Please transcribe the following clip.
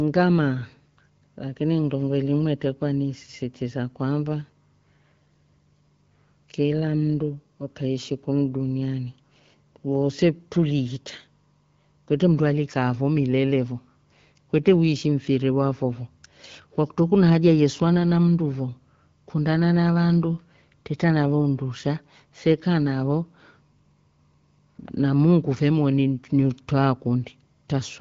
ngamaa lakini nndo ngiveeli nimetrekwa ni isisitisa kwamba kila mmndu akaishi kunu dunuani woose truli hitra kwetre mmndu alikaa fo milele fo. kwetre uwishi mfiri wafo fo kwakutro kuna haja ye suana na mndu mfo kundana na vandu treta navo undusha seka navo na muungu fe moni nikutro akundi